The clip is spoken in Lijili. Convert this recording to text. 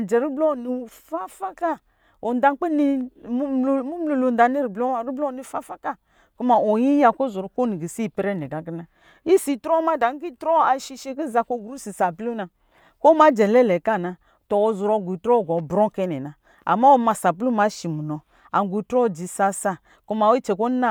anjɛ ribli wɔ ni fafaka wɔ nza nkpɛ ni mlu mumlu lo anza kpɛ ni ribli wɔ muna ribli wɔ anɔ fafa ka kɔ ɔzɔrɔ kongisi ipɛrɛ nɛ gakina itrɔ wɔ mada nkɔ itrɔ wɔ shishe kɔ ɔmajɛ ncɛlɛ tɔ wɔ zɔrɔ gɔ itrɔ wɔ gɔɔ brɔ kɛnɛ na ama nkɔ ɔma sapluu ma shi munɔ angɔ itrɔ wɔ gru sasa kuma ice kɔ ɔna.